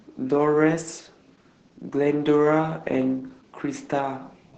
Dolores Glendora and Krista